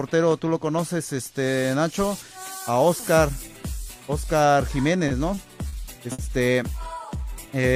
portero, tú lo conoces, este Nacho, a Oscar, Oscar Jiménez, ¿no? Este,